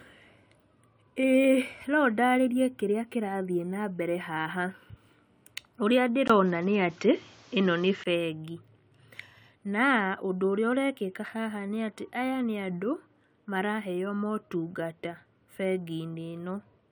ĩĩ no ndarĩrie kĩrĩa kĩrathiĩ nambere haha, ũrĩa ndĩrona nĩ atĩ, ĩno nĩ bengi, na ũndũ ũrĩa ũrekĩka haha nĩ atĩ aya nĩ andũ maraheo motungata bengi-inĩ ĩno,